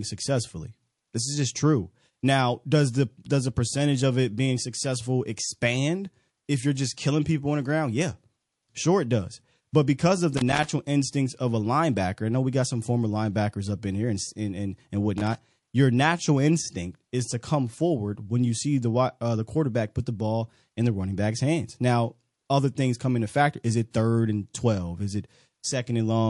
successfully. This is just true. Now, does the does the percentage of it being successful expand if you're just killing people on the ground, yeah, sure it does. But because of the natural instincts of a linebacker, I know we got some former linebackers up in here and and and, and whatnot. Your natural instinct is to come forward when you see the uh, the quarterback put the ball in the running back's hands. Now, other things come into factor. Is it third and twelve? Is it second and long?